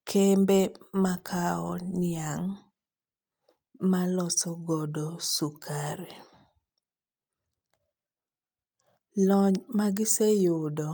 kembe makao niang' maloso godo sukari .Lony magiseyudo